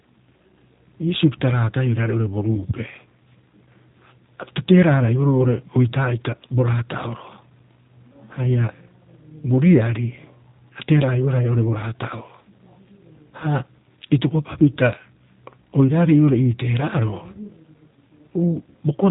Iisio pita raataiiu oiraarei oo'ore bo ruupe. Ta teera'a- haraiboroo roo'ore oitaa'ita bo raata'oro haia bo riari, a teera'a- haraiboroo haia oo'ore bo raata'oo ha itokopapita oiraarei ii'oo iiteera'aaroo uu, bo korau